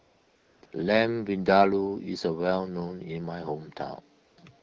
Lamb Vindaloo is well known in my hometown